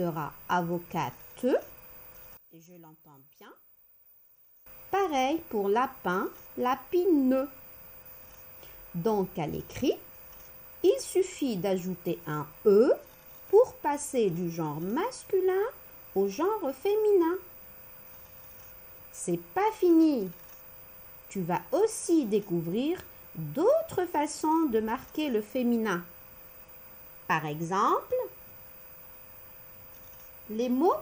sera avocate et je l'entends bien. Pareil pour lapin, lapineux. Donc à l'écrit, il suffit d'ajouter un E pour passer du genre masculin au genre féminin. C'est pas fini. Tu vas aussi découvrir d'autres façons de marquer le féminin. Par exemple, les mots